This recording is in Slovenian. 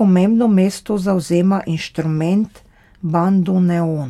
pomembno mesto zavzema inštrument bandoneon.